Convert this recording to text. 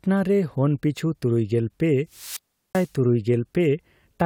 ᱯᱟᱴᱱᱟ ᱨᱮ ᱦᱚᱱᱯᱤᱪᱷᱩ ᱛᱩᱨᱩᱭᱜᱮᱞ ᱯᱮ ᱛᱩᱨᱩᱭᱜᱮᱞ ᱯᱮ